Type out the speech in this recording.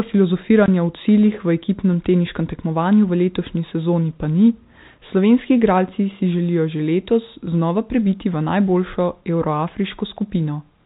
filozofiranja o ciljih v ekipnem teniškem tekmovanju v letošnji sezoni pa ni, slovenski igralci si želijo že letos znova prebiti v najboljšo evroafriško skupino.